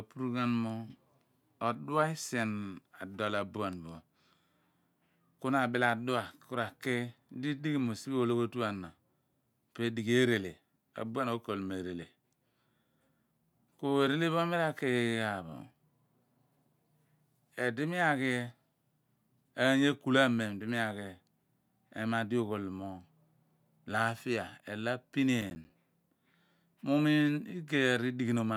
pum ghan mo odua isien adol abuan pho ku na bile adua ku ra ki di idighi mua siphe ologhiotu ana po edighi eerele abuan okol mo eerele ku eerele pho mi ra kiighi ghan bo edi mi aghi eeny ekule amem di mi aghi ehma di ogholo lafia elo apineeny mi uniim igey aridighinom